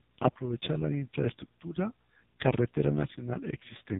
aprovecha la infraestructura carretera nacional existente.